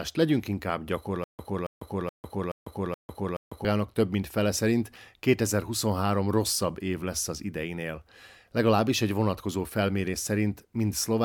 legyünk inkább gyakorlatiasak. lakosságának több mint fele szerint 2023 rosszabb év lesz az ideinél. Legalábbis egy vonatkozó felmérés szerint mind